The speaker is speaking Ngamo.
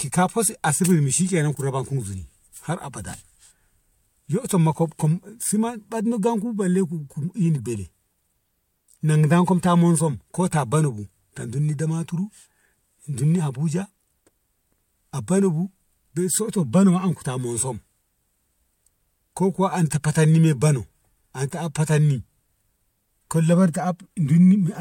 ki ka fa si asibir fa shike nan ku rabun ni si har abada yoto ma kom kom ni gam kun balle ku in bele nan gomkom ta mon som mo bu ta dunni damaturu ta dunni abuja a bano bu be soto a bono ta ka men som ko kuwa an tafeten ni me beno an ta a feten ni ko labar a dinni